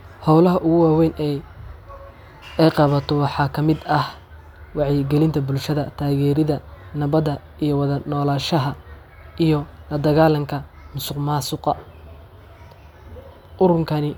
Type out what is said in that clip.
Howlaha ugu waaweyn ee ay NCCK qabato waxaa ka mid ah wacyigelinta bulshada, taageeridda nabadda iyo wada noolaanshaha, iyo la dagaallanka musuqmaasuqa. Ururkani